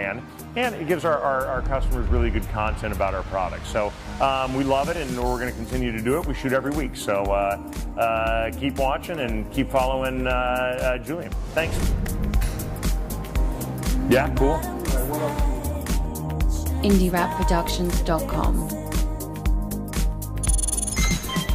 and it gives our, our, our customers really good content about our products. So um, we love it, and we're going to continue to do it. We shoot every week, so uh, uh, keep watching and keep following Julian. Thanks. Yeah, cool. IndirapProductions.com.